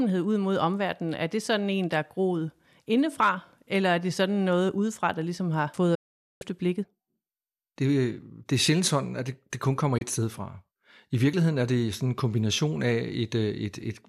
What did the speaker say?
ud mod omverdenen, er det sådan en, der er groet indefra, eller er det sådan noget udefra, der ligesom har fået løfte blikket? Det, det er sjældent sådan, at det, det kun kommer et sted fra. I virkeligheden er det sådan en kombination af et, øh, et, et,